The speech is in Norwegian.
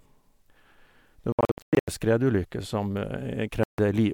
Det var jo tre skredulykker som krevde liv.